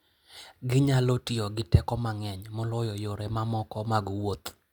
Ginyalo tiyo gi teko mang'eny moloyo yore mamoko mag wuoth.